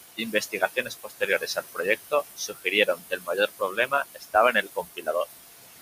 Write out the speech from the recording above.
Investigaciones posteriores al proyecto sugirieron que el mayor problema estaba en el compilador.